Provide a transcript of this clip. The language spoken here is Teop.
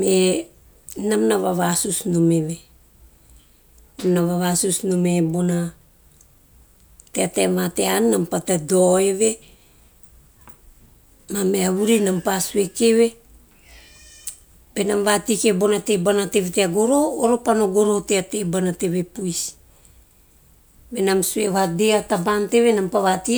me enam na vavasus nom eve, ena na vavasus nome e bona, tea taem va tea ann nam pa dadao eve, mameha vuri enam pa sue keve. Benam vatei kie bona tebana teve tea goroho ore pa no gorohe tea tebana teve e puisi. Benam sue vade a taba`an teve enam pa vatei a